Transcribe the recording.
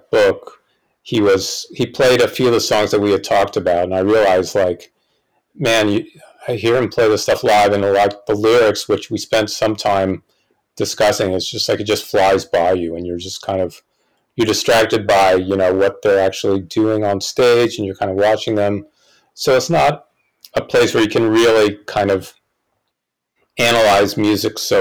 book, he was he played a few of the songs that we had talked about, and I realized like, man, you, I hear him play this stuff live, and like the lyrics, which we spent some time discussing, it's just like it just flies by you, and you're just kind of you're distracted by you know what they're actually doing on stage, and you're kind of watching them. So it's not a place where you can really kind of analyze music so